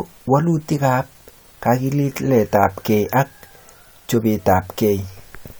walutikap kakiletapkei ak chopetapkei